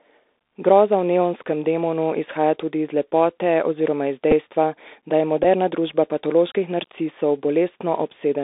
Groza v Neonskem demonu izhaja tudi iz lepote oziroma iz dejstva, da je moderna družba patoloških narcisov bolestno obsedena